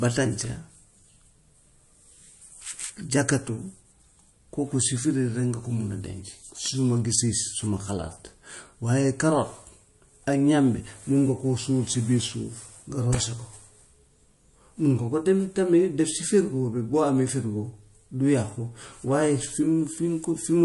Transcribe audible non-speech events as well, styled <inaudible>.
batanse, <noise> jakatu kooku si fridge rek nga ko mun a denc suma gis-gis- suma xalaat, waaye karoot ak ñàmbi mun nga koo suul si biir <noise> suuf, nga roose ko, mun nga ko dem tamit def si frigo bi boo amee frigo du yàqu. Waaye fi mu fi mu ko fi mu